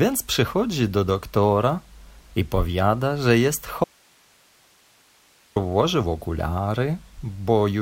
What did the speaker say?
więc przychodzi do doktora i powiada, że jest chora. włożył okulary, bo już